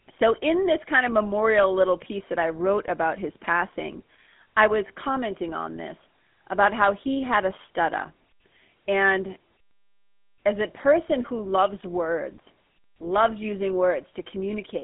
So in this kind of memorial little piece that I wrote about his passing, I was commenting on this about how he had a stutter. And as a person who loves words, loves using words to communicate,